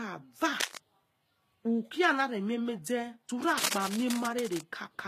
̃õkhava ukia, mavemiemeze urak pamiemerere kates